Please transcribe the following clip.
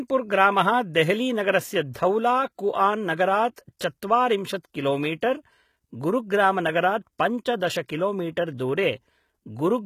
ग्रामः देहली नगरस्य धौला कुआन नगरात् चत्वारिंशत् किलोमीटर्, गुरुग्राम नगरात् पञ्चदश किलोमीटर् दूरे